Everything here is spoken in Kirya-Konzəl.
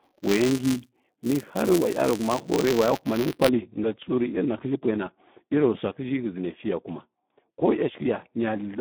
wo ya ngi mə hau wa yarəghəuma huro wai wa ya kumani kwəthi nga tsəlvirə iri na həʒhə pwai na ira swa həʒhi nə fiya kuma ko yashəghə ya nə ya thləthləba